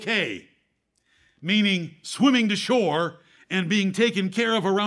okay. Meaning swimming to shore and being taken care of around